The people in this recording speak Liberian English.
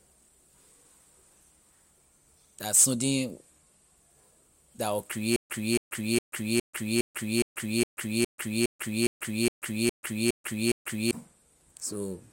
la something la was create so